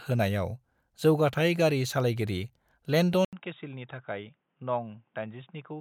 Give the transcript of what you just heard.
होनायाव जौगाथाय गारि सालायगिरि लेन्डन केसिलनि थाखाय नं 87 खौ